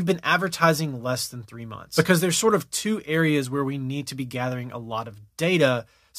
you've been advertising less than three months because there's sort of two areas where we need to be gathering a lot of data